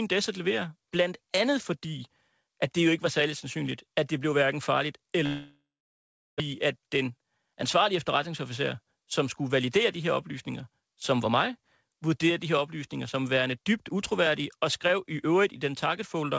Desert levere, blandt andet fordi, at det jo ikke var særlig sandsynligt, at det blev hverken farligt eller fordi at den ansvarlige efterretningsofficer, som skulle validere de her oplysninger, som var mig, vurderede de her oplysninger som værende dybt utroværdige og skrev i øvrigt i den target folder,